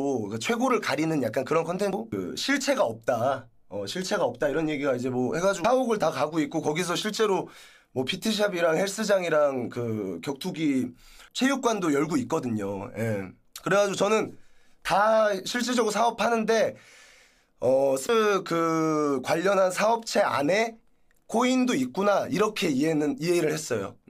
분야별로 그 최고를 가리는 약간 그런 콘텐츠였고 그 실체가 없다. 어, 실체가 없다 이런 얘기가 이제 뭐 해가지고 사옥을 다 가고 있고 거기서 실제로 뭐 피트샵이랑 헬스장이랑 그 격투기 체육관도 열고 있거든요. 예. 그래가지고 저는 다 실질적으로 사업하는데 어 스포츠 그 관련한 사업체 안에 코인도 있구나 이렇게 이해는 이해를 했어요.